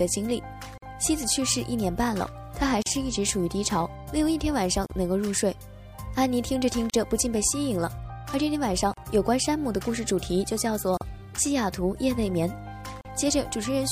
的经历。妻子去世一年半了。他还是一直处于低潮，没有一天晚上能够入睡。安妮听着听着不禁被吸引了，而这天晚上有关山姆的故事主题就叫做西雅图夜未眠。接着，主持人